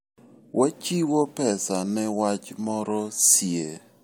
Wachiwo pesa ne wach moro sie.